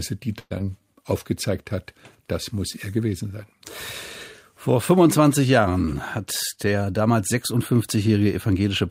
die dann aufgezeigt hat, das muss er gewesen sein. Vor 25 Jahren hat der damals 56-jährige evangelische